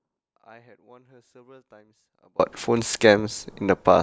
about phone scams in the past